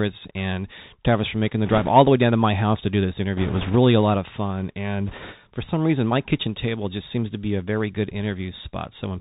Chris and Travis for making the drive all the way down to my house to do this interview. It was really a lot of fun. And for some reason, my kitchen table just seems to be a very good interview spot. So when